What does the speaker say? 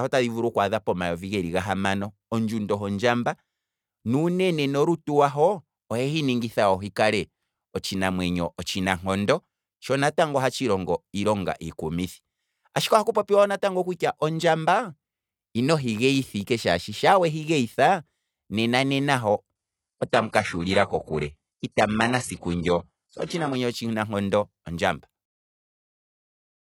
otadhi vulu kwaadha omayovi gahamano, ondjundo hondjamba nuunene waho nolutu lwaho, olwelu ningitha lukale otshinamwenyo otshinankondo, tsho natango ohatshi longo iilonga iikumithi, ashike ohaku popiwa kutya ondjamba, inohi geyitha ike, shaashi sha wehi geyitha, nena ne naho otamu kashuulila kokule, itamu mumana esiku ndoo, so otshinamwenyo otshinankondo, ondjamba.